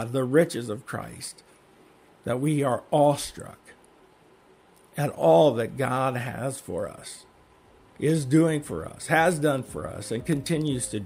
the riches of Christ, that we are awestruck at all that God has for us, is doing for us, has done for us, and continues to